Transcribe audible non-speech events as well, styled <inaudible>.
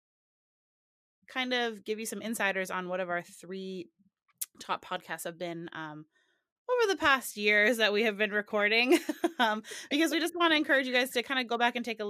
to just kind of give you some insiders on what of our three top podcasts have been um, over the past years that we have been recording <laughs> um, because we just want to encourage you guys to kind of go back and take a